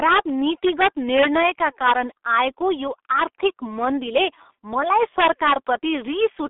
खराब नीतिगत निर्णयका कारण आएको यो आर्थिक मन्दीले मलाई सरकारप्रति रिस